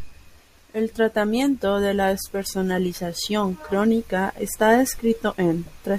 El tratamiento de la despersonalización crónica está descrito en: